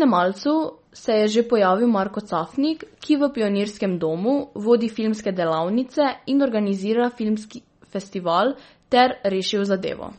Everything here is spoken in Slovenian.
snemalcu se je že pojavil Marko Cafnik, ki v Pionirskem domu vodi filmske delavnice in organizira Filmski festival, ter rešil zadevo.